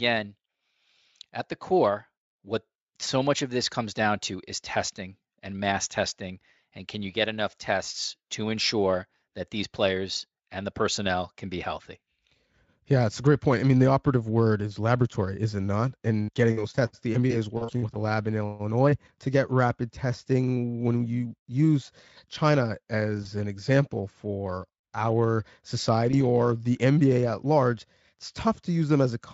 again, at the core, what so much of this comes down to is testing and mass testing. And can you get enough tests to ensure that these players and the personnel can be healthy? Yeah, it's a great point. I mean, the operative word is laboratory, is it not? And getting those tests. The NBA is working with a lab in Illinois to get rapid testing. When you use China as an example for our society or the NBA at large, it's tough to use them as a